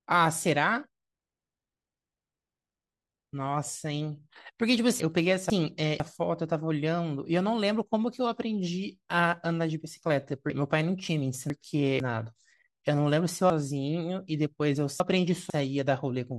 Ah, será? Nossa, hein? Porque, tipo assim, é, eu peguei essa foto, eu tava olhando, e eu não lembro como que eu aprendi a andar de bicicleta, porque meu pai não tinha me ensinado. Eu não lembro se eu aprendi sozinho e depois eu saía da rolê com